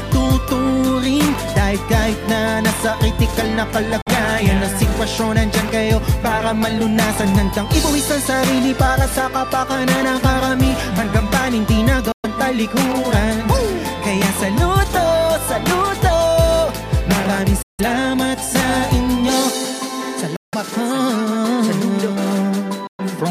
life Kahit na nasa critical na kalagayan Ang sitwasyon nandyan kayo para malunasan Handang ibuwis ang sarili para sa kapakanan ng karami Hanggang hindi nagawang talikuran Kaya saluto, saluto Maraming salamat sa inyo Salamat po Saluto